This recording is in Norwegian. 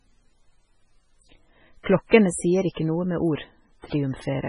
- Klokkene sier ikke noe med ord , triumferer